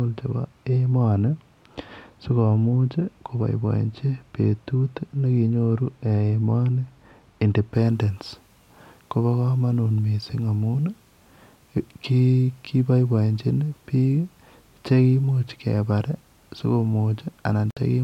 cheimuche kobaibait betut nekinyoru emoni independence Koba kamanut mising amun kibaebaenchinchekimuch kebare komu anan